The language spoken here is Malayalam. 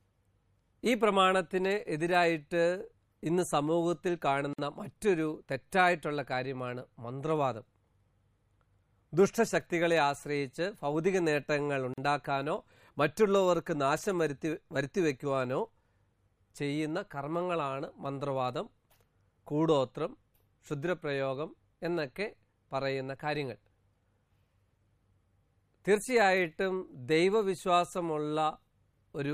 ഈ പ്രമാണത്തിന് എതിരായിട്ട് ഇന്ന് സമൂഹത്തിൽ കാണുന്ന മറ്റൊരു തെറ്റായിട്ടുള്ള കാര്യമാണ് മന്ത്രവാദം ദുഷ്ടശക്തികളെ ആശ്രയിച്ച് ഭൗതിക നേട്ടങ്ങൾ ഉണ്ടാക്കാനോ മറ്റുള്ളവർക്ക് നാശം വരുത്തി വരുത്തി വയ്ക്കുവാനോ ചെയ്യുന്ന കർമ്മങ്ങളാണ് മന്ത്രവാദം കൂടോത്രം ക്ഷുദ്രപ്രയോഗം എന്നൊക്കെ പറയുന്ന കാര്യങ്ങൾ തീർച്ചയായിട്ടും ദൈവവിശ്വാസമുള്ള ഒരു